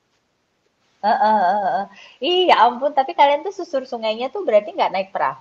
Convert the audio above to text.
Heeh heeh heeh. Ih, ya ampun, tapi kalian tuh susur sungainya tuh berarti nggak naik perahu.